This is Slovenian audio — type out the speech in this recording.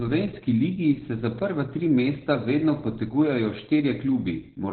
slovenski ligi se za prva tri mesta vedno potegujejo štirje klubi,